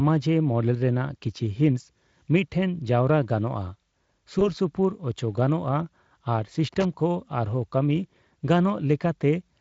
ᱡᱮ ᱢᱚᱰᱮᱞ ᱨᱮᱱᱟᱜ ᱠᱤᱪᱷᱤ ᱦᱤᱸᱥ ᱢᱤᱫᱴᱷᱮᱱ ᱡᱟᱣᱨᱟ ᱜᱟᱱᱚᱜᱼᱟ, ᱥᱩᱨ ᱥᱩᱯᱩᱨ ᱚᱪᱚᱜ ᱜᱟᱱᱚᱜ ᱟ ᱟᱨ ᱥᱤᱥᱴᱮᱢᱠᱚ ᱟᱨᱦᱚᱸ ᱠᱟᱹᱢᱤ ᱜᱟᱱᱚᱜ ᱞᱮᱠᱟᱛᱮ